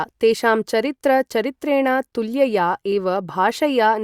तेषां चरित्र चरित्रेण तुल्यया एव भाषया